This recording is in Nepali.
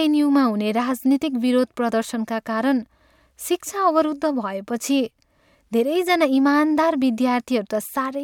जेएनयूमा हुने राजनीतिक विरोध प्रदर्शनका कारण शिक्षा अवरुद्ध भएपछि धेरैजना इमानदार विद्यार्थीहरू त साह्रै